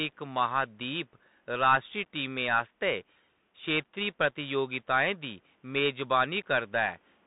इक महादीप राश्ट्री टीमें आस्तै क्षेत्री प्रतियोगिताएं दी मेजबानी करदा ऐ,